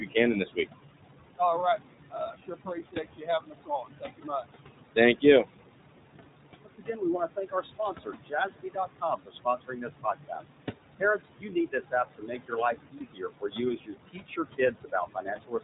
Buchanan this week. All right, uh, sure appreciate you having us on. Thank you much. Thank you. Once again, we want to thank our sponsor, jassby.com, for sponsoring this podcast. Parents, you need this app to make your life easier for you as you teach your kids about financial